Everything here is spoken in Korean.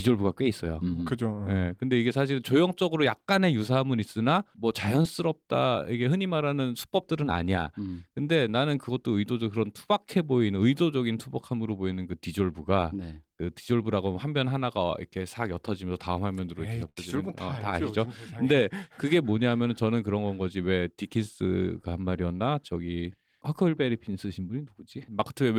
디졸브가 꽤 있어요. 음. 그죠. 예. 네, 근데 이게 사실 조형적으로 약간의 유사함은 있으나 뭐 자연스럽다 이게 흔히 말하는 수법들은 아니야. 음. 근데 나는 그것도 의도적 그런 투박해 보이는 의도적인 투박함으로 보이는 그 디졸브가 네. 그 디졸브라고 한면 하나가 이렇게 싹 옅어지면서 다음 화면으로 에이, 이렇게 겹쳐지는 아, 다, 어, 다 알죠. 죠 근데 그게 뭐냐면은 저는 그런 건 거지 왜 디킨스가 한 말이었나 저기 허클베리핀 쓰신 분이 누구지? 마크트웨이